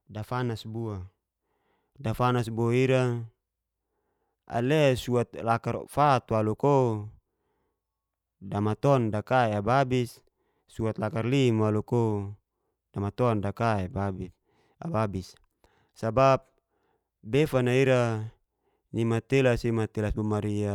dafanas bua, dafanas boira ale suat lakar fat waluk'o damaton daka'i ababis suat lakar lim waluk'o damaton daka'i ababis sabap befana ira ni matelas'i bomari'a